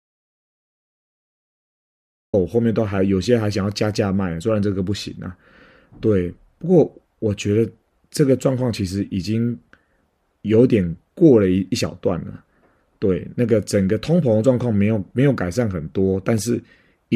去，够，后面都还有些还想要加价卖，虽然这个不行啊。对，不过我觉得这个状况其实已经有点过了一一小段了。对，那个整个通膨的状况没有没有改善很多，但是已